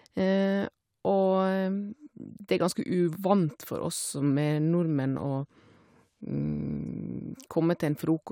Og det er ganske uvant for oss som er nordmenn, å komme til en frokost